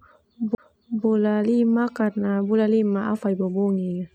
Bula lima karena bula lima au fai bobingik.